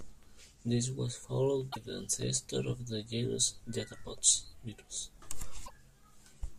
This was followed the ancestor of the genus Yatapoxvirus.